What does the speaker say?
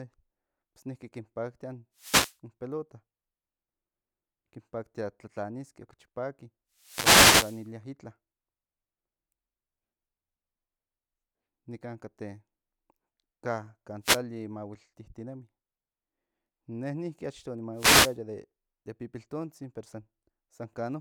pues niki kin paktia in pelota kin paktia tlatlaniske okachi paki montlanilia itla nikan ka kan tlali mahuiltitinemiin ne niki de achto o ni mahuiltiaya de pipiltontzin pero san kan